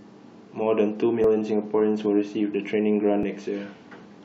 more than two million Singaporeans will receive the training grant next year